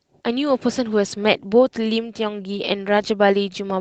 I knew a person who has met both Lim Tiong Ghee and Rajabali